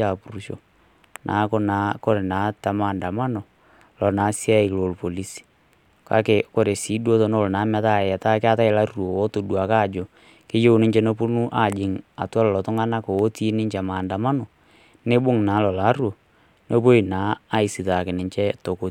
aapurisho neeku naa ore naa te maandamano ina naa esiai orpolisi kake ore sii duo tenelo naa metaa keetae ilaruo ootaduaki ajo keyieu ninche neponu atua lelo tung'anak ooti ninche maandamano neibung' naa lelo arruwok nepuoi naa aisiitaaki ninche te